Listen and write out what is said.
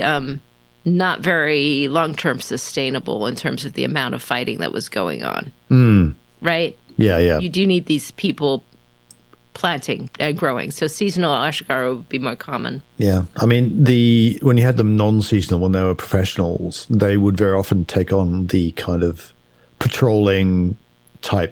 um, not very long term sustainable in terms of the amount of fighting that was going on. Mm. Right? Yeah, yeah. You do need these people planting and growing. So seasonal ashigaru would be more common. Yeah. I mean, the when you had them non-seasonal when they were professionals, they would very often take on the kind of patrolling type